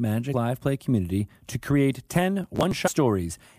Magic Live Play community to create 10 one-shot stories,